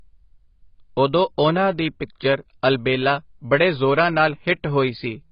ਉਦੋਂ ਉਹਨਾਂ ਦੀ ਪਿਕਚਰ ਅਲਬੇਲਾ ਬੜੇ ਜ਼ੋਰਾਂ ਨਾਲ ਹਿੱਟ ਹੋਈ ਸੀ.